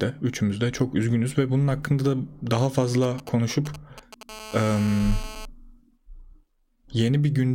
de üçümüz de çok üzgünüz ve bunun hakkında da daha fazla konuşup ım, yeni bir